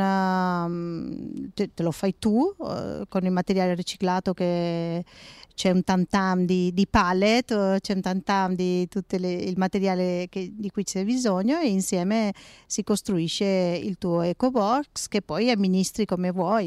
ehm, te, te, lo fai tu eh, con il materiale riciclato che, c'è un tantam di, di pallet, eh, c'è un tantam di tutto il materiale che, di cui c'è bisogno e insieme si costruisce il tuo eco box che poi amministri come vuoi,